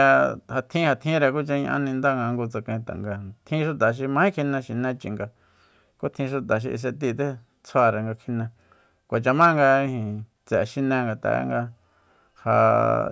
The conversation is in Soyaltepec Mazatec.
ja tjin jatjinre kucha ña'á nindá nga nguntsakaen tanga tjin xuta xi majé kjine xine chinga ku tjin xuta xi isetíi tse tsjuare kjine kuacha ma nga tse'e xine ngat'a ja